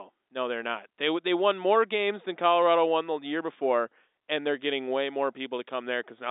no, they're not. They they won more games than Colorado won the year before, and they're getting way more people to come there because now